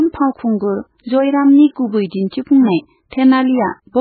फावखुंगुर जयरामनि गुबै दिन्थिफुंनाय थेनालीआ